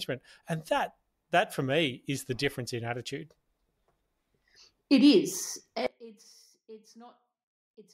And that that for me is the difference in attitude. It is. Uh,